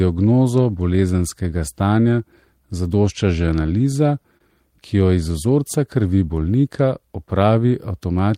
diagnozo bolezenskega stanja zadošča že analiza, ki jo iz vzorca krvi bolnika opravi avtomatični